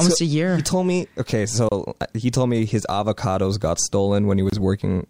almost so a year. He told me, okay, so uh, he told me his avocados got stolen when he was working